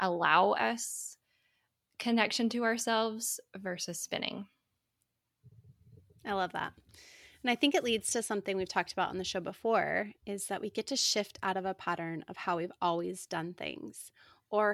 allow us connection to ourselves versus spinning i love that and I think it leads to something we've talked about on the show before is that we get to shift out of a pattern of how we've always done things or